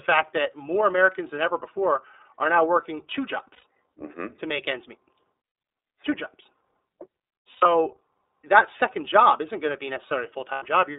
fact that more Americans than ever before are now working two jobs mm-hmm. to make ends meet. Two jobs. So that second job isn't going to be necessarily a full time job. You're